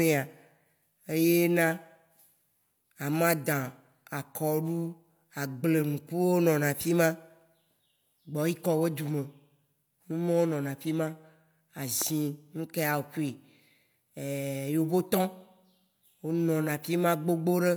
mea, eye na amadã, akɔɖu, agble ŋkuo nɔna fima bɔikɔ be dzume numɔ o nɔna fima. Azi ŋkɛ ya ƒui, yovo tɔ̃, o nɔna fima gbogbo ɖe,